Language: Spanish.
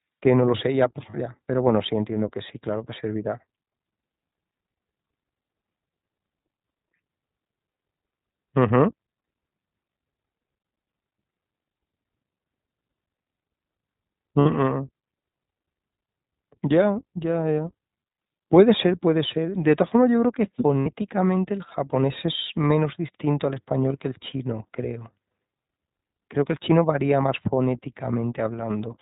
que no lo sé ya, pues ya. Pero bueno, sí entiendo que sí, claro que servirá. Ujú, ujú. Ya, ya, ya. Puede ser, puede ser. De todas formas, yo creo que fonéticamente el japonés es menos distinto al español que el chino, creo. Creo que el chino varía más fonéticamente hablando.